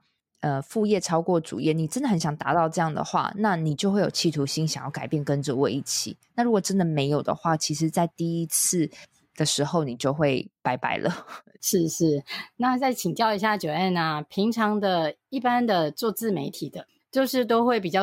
呃，副业超过主业，你真的很想达到这样的话，那你就会有企图心，想要改变，跟着我一起。那如果真的没有的话，其实，在第一次的时候，你就会拜拜了。是是。那再请教一下九 N 啊，平常的一般的做自媒体的。就是都会比较